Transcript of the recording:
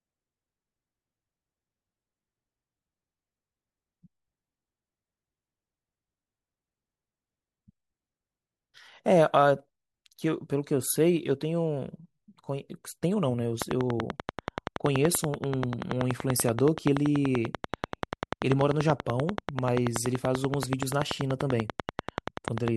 É, a, que eu- pelo que eu sei, eu tenho conhe- tenho não, né? Eu, eu Conheço um, um- um influenciador que ele, ele mora no Japão, mas ele faz alguns vídeos na China também, quando ele